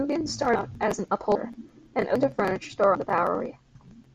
Coogan started out as an upholsterer, and opened a furniture store the Bowery.